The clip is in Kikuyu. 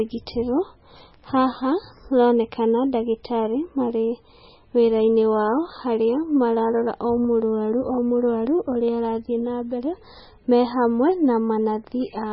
mararigitĩrwo. Haha maronekana ndagĩtarĩ marĩ wĩra-inĩ wao, harĩa mararora o mũrũaru o mũrũaru ũrĩa arathiĩ na mbere me hamwe na manathi